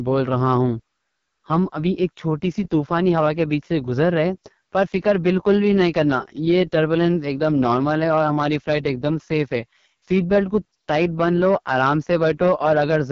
بول رہا ہوں۔ ہم ابھی ایک چھوٹی سی طوفانی ہوا کے بیچ سے گزر رہے ہیں، پر فکر بالکل بھی نہیں کرنا۔ یہ ٹربولینس اکدم نارمل ہے اور ہماری فلائٹ اکدم سیف ہے۔ سیٹ بیلٹ کو ٹائٹ باندھ لو، آرام سے بیٹھو اور اگر